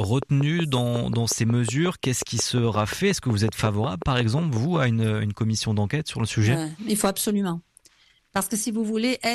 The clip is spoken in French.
retenu dans, dans ces mesures Qu'est-ce qui sera fait est-ce que vous êtes favorable, par exemple, vous, à une, commission d'enquête sur le sujet euh, Il faut absolument. Parce que si vous voulez, elle